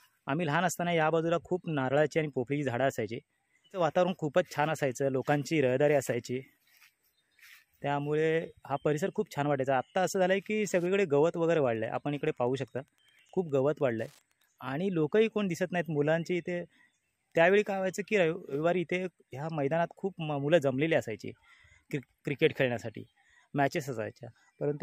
आम्ही लहान असताना या बाजूला खूप नारळाची आणि पोपळीची झाडं असायची वातावरण खूपच छान असायचं लोकांची रहदारी असायची त्यामुळे हा परिसर खूप छान वाटायचा आत्ता असं झालं आहे की सगळीकडे गवत वगैरे वाढलं आहे आपण इकडे पाहू शकता खूप गवत वाढलं आहे आणि लोकही कोण दिसत नाहीत मुलांची इथे त्यावेळी काय व्हायचं की रविवारी इथे ह्या मैदानात खूप मुलं जमलेली असायची क्रिकेट खेळण्यासाठी मॅचेस असायच्या परंतु